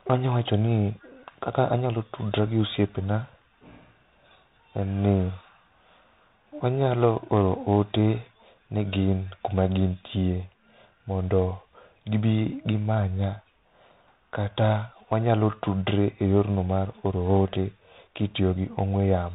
Anyawacho ni kaka anyalo tudra gi osiepena, enni, wanyalo oro ote ne gin kuma gintie, mondo gibii gimanya, kata wanyalo tudre e yorno mar oro ote kitiogi ong'we yamo.